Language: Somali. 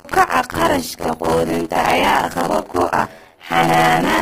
kaca kharashka quudinta ayaa caqabad ku ah xanaanada